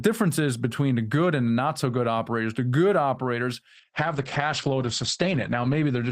difference is between the good and the not so good operators. The good operators have the cash flow to sustain it. Now, maybe their